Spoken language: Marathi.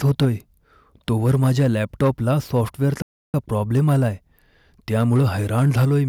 होतोय तोवर माझ्या लॅपटॉपला सॉफ्टवेअरचा प्रॉब्लेम आलाय, त्यामुळं हैराण झालोय